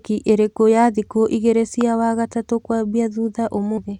ĩrĩkũ ya thiku ĩgĩrĩ cĩa wagatatu kwambia thũtha ũmũthĩ